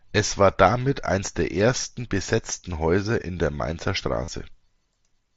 Es war damit eins der ersten besetzten Häuser in der Mainzer Straße.